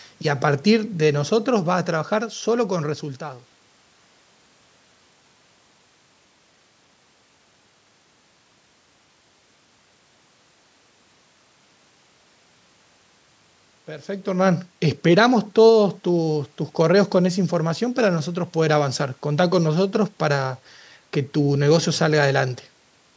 y a partir de nosotros vas a trabajar solo con resultados. Perfecto, Hernán. Esperamos todos tus, tus correos con esa información para nosotros poder avanzar. Contá con nosotros para que tu negocio salga adelante.